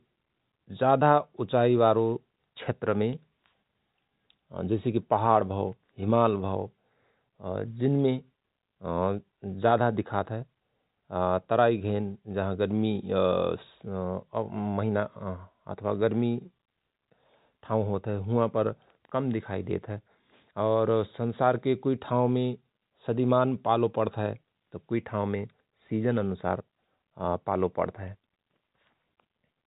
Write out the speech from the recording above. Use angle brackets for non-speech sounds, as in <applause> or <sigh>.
जाधा उचाई बारो क्षेत्रमे जैसे कि पहाड भओ हिमाल भओ <hesitation> जिनमे <hesitation> जाधा दिखात हय <hesitation> तराई घेन जहाँ गर्मी <hesitation> महिना अथवा गर्मी ठाउँ होत हय हुवां पर कम दिखाइदेत हय और संसारके कुईठाउँमे सदिमान पालो पण्त हय त कुई ठाउँमे सिजन अनुसार पालो पण्त हय ।